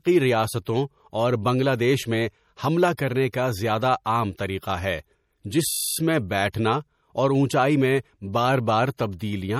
ریاستوں اور بنگلہ دیش میں حملہ کرنے کا زیادہ عام طریقہ ہے، جس میں بیٹھنا اور اونچائی میں بار بار تبدیلیاں